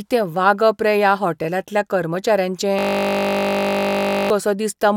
कितें वागप रे ह्या हॉटेलांतल्या कर्मचाऱ्यांचें. कसो दिसता